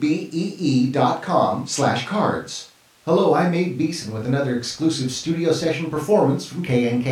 obee.com slash cards. Hello, I'm Abe Beeson with another exclusive studio session performance from KNKX.